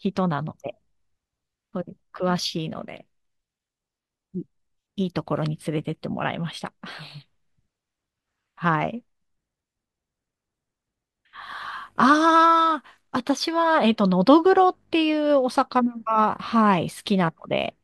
人なので、そうです詳しいので。いいところに連れてってもらいました。はい。ああ、私は、えっと、のどぐろっていうお魚が、はい、好きなので、